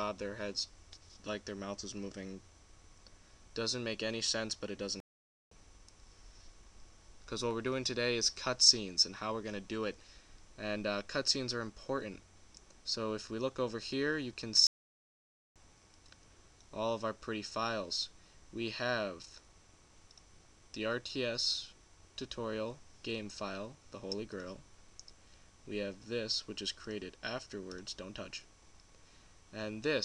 bob their heads like their mouth is moving. Doesn't make any sense, but it doesn't Because what we're doing today is cutscenes, and how we're going to do it and uh, cutscenes are important. So if we look over here, you can see all of our pretty files. We have the RTS tutorial game file, the Holy Grail. We have this, which is created afterwards, don't touch. And this,